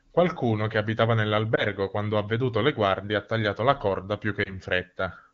Qualcuno, che abitava nell’albergo, quando ha veduto le guardie, ha tagliato la corda piú che fretta.